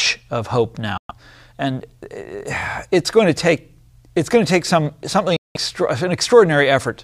of hope now, and uh, it's going to take it's going to take some something extra, an extraordinary effort